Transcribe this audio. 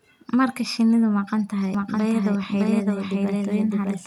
Marka shinnidu maqan tahay, bay'ada waxay leedahay dhibaatooyin halis